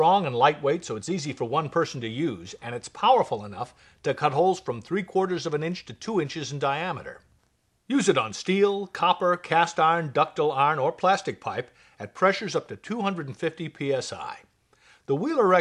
strong and lightweight, so it's easy for one person to use, and it's powerful enough to cut holes from three quarters of an inch to two inches in diameter. Use it on steel, copper, cast iron, ductile iron, or plastic pipe at pressures up to 250 psi. The Wheeler Rex